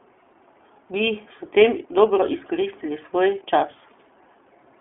Bi s tem dobro izkoristili svoj čas?